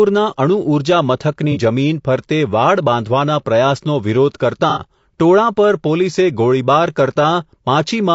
અણુ ઊર્જા મથકની જમીન, ફરતે વાડ બાંધવાના પ્રયાસનો વિરોધ કરતાં, ટોળાં પર પોલીસે ગોળીબાર કરતાં, માછીમાર